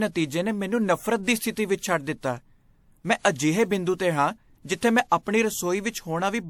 ਨਤੀਜੇ ਨੇ ਮੈਨੂੰ ਨਫ਼ਰਤ ਦੀ ਸਥਿਤੀ ਵਿੱਚ ਛੱਡ ਦਿੱਤਾ। ਮੈਂ ਅਜਿਹੇ ਬਿੰਦੂ 'ਤੇ ਹਾਂ ਜਿੱਥੇ ਮੈਂ ਆਪਣੀ ਰਸੋਈ ਵਿੱਚ ਹੋਣਾ ਵੀ